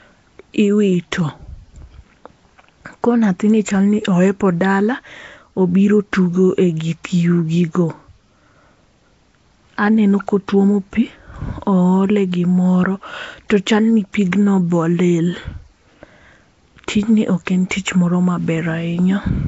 iwito. Ko nathini chalni ohepo dala obiro tugo e gik yugi go. Aneno ka otuomo pi, oole gimoro, to chalni pigno bolil. Tijni ok en tich moro maber ahinya.